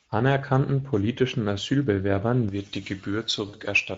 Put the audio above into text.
Anerkannten politischen Asylbewerbern wird die Gebühr zurückerstattet.